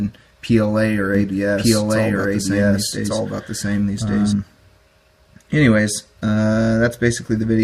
PLA or ABS. It's all about the same these days. Um, anyways, uh, that's basically the